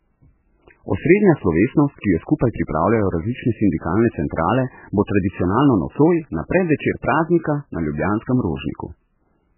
Osrednja slovesnost, ki jo skupaj pripravljajo različne sindikalne centrale, bo tradicionalno nocoj, na predvečer praznika, na ljubljanskem Rožniku.